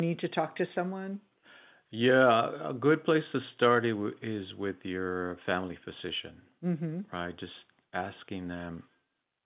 need to talk to someone? Yeah, a good place to start is with your family physician, mm-hmm. right? Just asking them,